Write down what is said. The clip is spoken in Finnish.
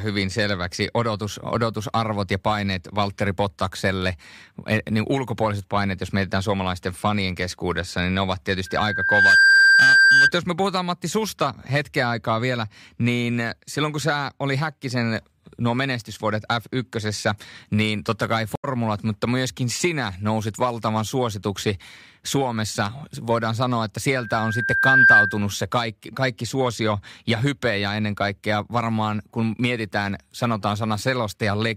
hyvin selväksi. Odotus, odotusarvot ja paineet Valtteri Pottakselle, e, niin ulkopuoliset paineet, jos mietitään suomalaisten fanien keskuudessa, niin ne ovat tietysti aika kovat. Uh, mutta jos me puhutaan Matti susta hetken aikaa vielä, niin silloin kun sä oli Häkkisen nuo menestysvuodet F1, niin totta kai formulat, mutta myöskin sinä nousit valtavan suosituksi Suomessa. Voidaan sanoa, että sieltä on sitten kantautunut se kaikki, kaikki suosio ja hype ja ennen kaikkea varmaan kun mietitään, sanotaan sana selostajan